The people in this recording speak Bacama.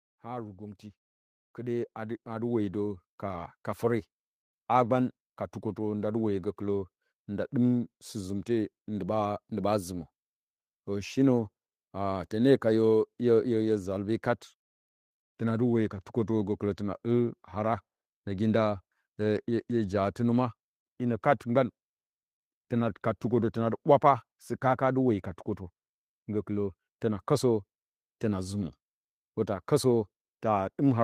Ha rugonti kɨde adɨ adɨ wonə də kaka fore a gban ka tukətə ndadɨ woyə gəkɨlə nda dɨm sɨzimte ndɨ ɓa ndi ɓa zimə to shinə a tone kaməyə zalbekat tona dɨ woyə ka tukətə golə tona ul hara nagi nda hye hye jaratɨ nə ma inə kat gban tona ka tukətə tona dɨ ɓwapa sɨ kaka dɨ woyi ka tukətə gə kɨlə tona kɨsə tona zimə gə ta kɨsə ta dɨm